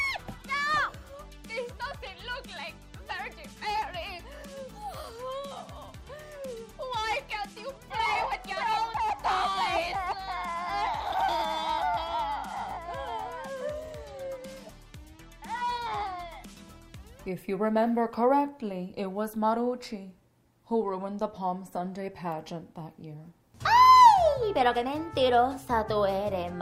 No! This doesn't look like Virgin Mary. Why can't you play with your own toys? If you remember correctly, it was Maruchi who ruined the Palm Sunday pageant that year. ¡Ay, pero qué mentirosa tú eres,